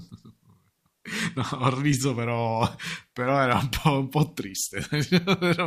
No, ho riso però però era un po' un po' triste. Però